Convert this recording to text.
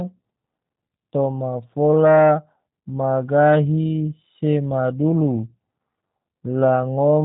toma fola ma gai, se ma dulu. la ngom